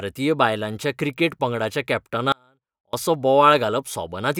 भारतीय बायलांच्या क्रिकेट पंगडाच्या कॅप्टनान असो बोवाळ घालप सोबना